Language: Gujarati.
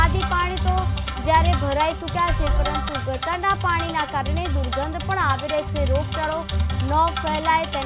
પાણી તો જ્યારે ભરાઈ ચૂક્યા છે પરંતુ ગટરના પાણીના કારણે દુર્ગંધ પણ આવી રહી છે રોગચાળો ન ફેલાય